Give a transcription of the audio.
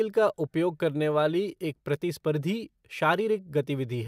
का उपयोग करने वाली एक प्रतिस्पर्धी शारीरिक गतिविधि